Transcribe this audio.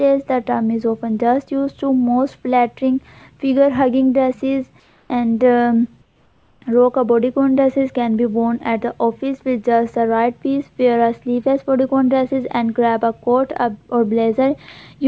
days the term is often just used to most flattering figure hugging dresses and um, Roka bodycon dresses can be worn at the office with just the right piece. Wear a sleeveless bodycon dresses and grab a coat or blazer. You